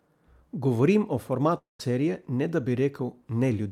Govorim o formatu serije, ne da bi rekel ne